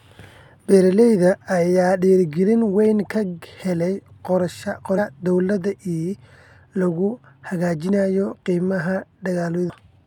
Beeralayda ayaa dhiirigelin weyn ka helay qorshayaasha dawladda ee lagu hagaajinayo qiimaha dalagyadooda.